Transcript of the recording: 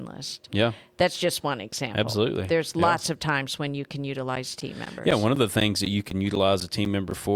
list?" Yeah, that's just one example. Absolutely, there's yeah. lots of times when you can utilize team members. Yeah, one of the things that you can utilize a team member for,